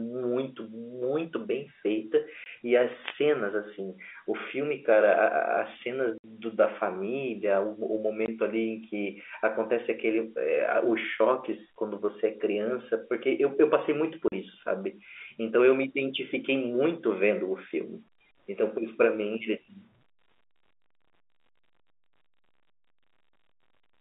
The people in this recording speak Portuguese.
muito, muito bem feita. E as cenas, assim, o filme, cara, a- a- as cenas do, da família, o, o momento ali em que acontece aquele, eh, a- os choques quando você é criança, porque eu, eu passei muito por isso, sabe? Então eu me identifiquei muito vendo o filme. Então, por isso, pra mim, ele-